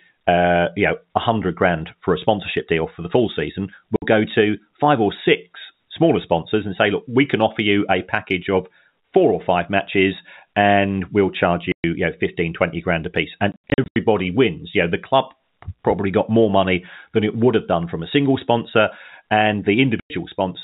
uh, you know, a hundred grand for a sponsorship deal for the full season, we'll go to five or six smaller sponsors and say, look, we can offer you a package of four or five matches and we'll charge you, you know, 15, 20 grand a piece. And everybody wins. You know, the club probably got more money than it would have done from a single sponsor. And the individual